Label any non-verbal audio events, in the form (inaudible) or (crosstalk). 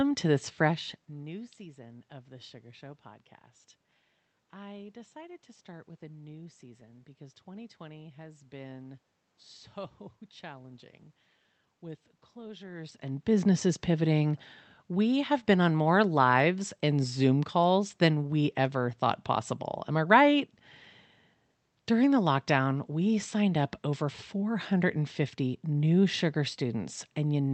to this fresh new season of the Sugar Show podcast. I decided to start with a new season because 2020 has been so (laughs) challenging. With closures and businesses pivoting, we have been on more lives and Zoom calls than we ever thought possible. Am I right? During the lockdown, we signed up over 450 new sugar students and